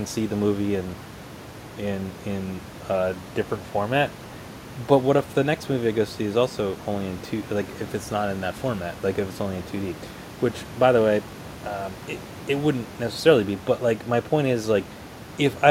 and see the movie in in in a different format. But what if the next movie I go see is also only in two? Like if it's not in that format, like if it's only in two D, which by the way, um, it it wouldn't necessarily be. But like my point is like if